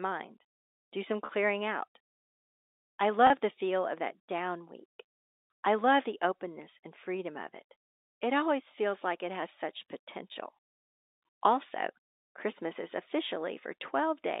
mind, do some clearing out. I love the feel of that down week. I love the openness and freedom of it. It always feels like it has such potential. Also, Christmas is officially for 12